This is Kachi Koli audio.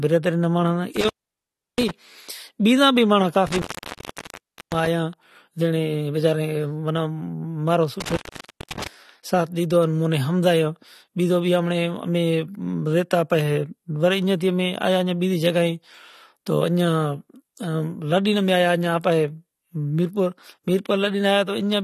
برادری نا ماڑں ما بیجا بھی ماڑں کافی آیا جڑیں بیچارے من مارا سوٹھے ساتھ دھید ھو انی ھمجائوں بیجو بی امرے امے ریت آپے ھے وڑینجو تھی آیا امے بیجی جگاھے تو انجاں رابی امے آیا آپھے ، میر پور، میر پور الادین آیا اینجا